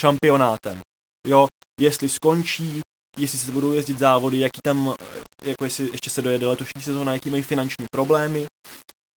šampionátem. Jo, jestli skončí, jestli se budou jezdit závody, jaký tam, eh, jako jestli ještě se dojede letošní sezóna, jaký mají finanční problémy.